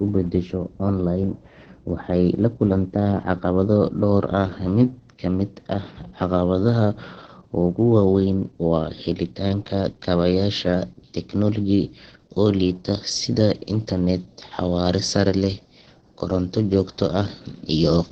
u beddesho online, waxay la kulantaa caqabado dhowr ah. Mid ka mid ah caqabadaha ugu waa weyn waa helitaanka kaabayaasha technology oo liita, sida internet xawaare sare leh, koronto joogto ah, iyo